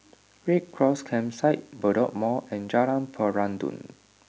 Red Cross Campsite Bedok Mall and Jalan Peradun